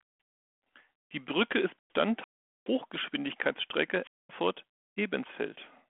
Die Brücke ist Bestandteil Hochgeschwindigkeitsstrecke Erfurt-Ebensfeld.